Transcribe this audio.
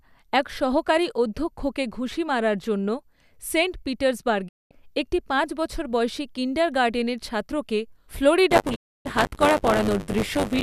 এক সহকারী অধ্যক্ষকে ঘুঁষি মারার জন্য, সেন্ট পিটার্সবার্গে একটি পাঁচ বছর বয়সী কিণ্ডারগার্টেনের ছাত্রকে ফ্লোরিডা হাতকড়া পরানোর দৃশ্য